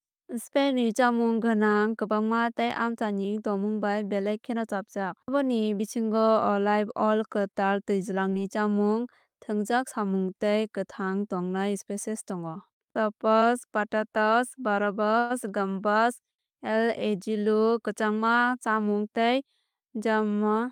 Spain ni chamung gwnang kwbangma tei amchaini tongmung bai belai kheno chapjak. Aboni bisingo olive oil kwtal twijlangni chamung thwngjak samung tei kwthang tongnai spices tongo. Tapas patatas bravas gambas al ajillo kwchangma chámung tei jamón